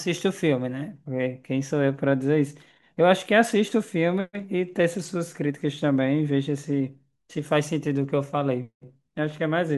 assiste o filme, né? Porque quem sou eu para dizer isso? Eu acho que assista o filme e teça suas críticas também, veja se, se faz sentido o que eu falei. Eu acho que é mais